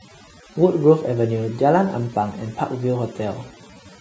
Woodgrove Avenue Jalan Ampang and Park View Hotel